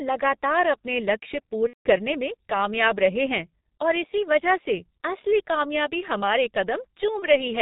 लगातार अपने लक्ष्य पूरे करने में कामयाब रहे हैं और इसी वजह से असली कामयाबी हमारे कदम चूम रही